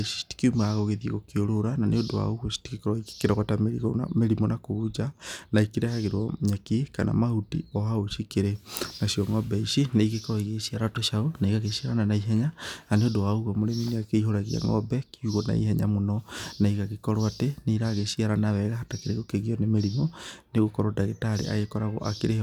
ici itikĩumaga gũthiĩ gũkĩurũra na nĩ ũndũ wa ũgũo citigĩkoragwo igĩkĩrogota mĩrimũ nakũu njaa na ikĩrehagĩrwo mahuti kana nyeki ohau cikĩrĩ, nacio ngombe ici nĩ igĩkoragwo igĩciara tũcaũ na igagĩciarana na ihenya na nĩ ũndũ wa ũgũo mũrĩmi nĩ akĩihũragia kiugo na ihenya mũno na igagĩkorwo atĩ nĩ iragĩciarana wega hatarĩ gũkĩgio nĩ mĩrimũ nĩamũ ndagĩtarĩ nĩ agĩkoragwo